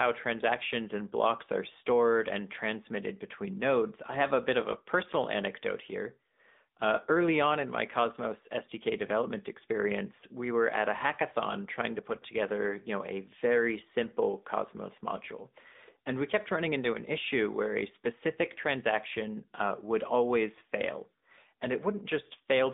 how transactions and blocks are stored and transmitted between nodes, I have a bit of a personal anecdote here. Uh, early on in my Cosmos SDK development experience, we were at a hackathon trying to put together you know a very simple Cosmos module. And we kept running into an issue where a specific transaction uh, would always fail. And it wouldn't just fail